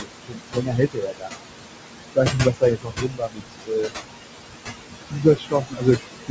So länger hält er ja gar nicht. Ich weiß nicht, was da jetzt noch drin war mit äh, Zusatzstoffen. Also ihr